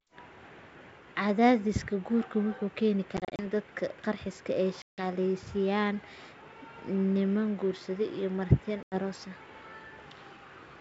Cadaadiska guurka wuxuu keeni karaa in dadka qaarkiis ay shaqaaleysiinayaan niman guursada iyo martida aroosyada.